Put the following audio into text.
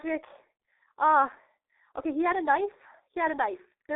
magic. Uh, okay. He had a knife. He had a knife. There